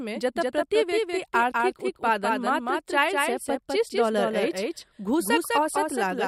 जतय प्रति व्यक्ति आर्थिक उत्पादन मात्र चारि सए पच्चीस डॉलरअछि, घूसक औसत